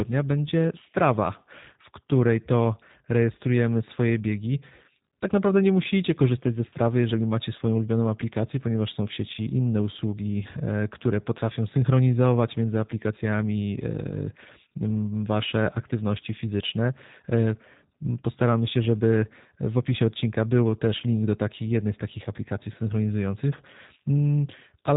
będzie Strava, w której to rejestrujemy swoje biegi. Tak naprawdę nie musicie korzystać ze Strawy, jeżeli macie swoją ulubioną aplikację, ponieważ są w sieci inne usługi, e, które potrafią synchronizować między aplikacjami e, wasze aktywności fizyczne. Postaramy się, żeby w opisie odcinka był też link do takiej jednej z takich aplikacji synchronizujących. Mm,